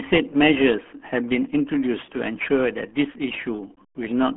said measures have been introduced to ensure that this issue will not